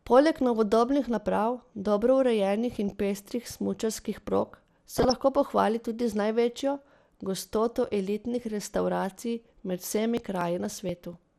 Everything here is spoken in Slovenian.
Poleg novodobnih naprav, dobro urejenih in pestrih smučarskih prog se lahko pohvali tudi z največjo gostoto elitnih restavracij med vsemi kraji na svetu.